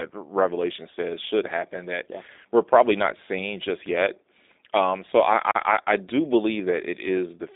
Revelation says should happen that yeah. we're probably not seeing just yet. Um, so I, I, I, do believe that it is the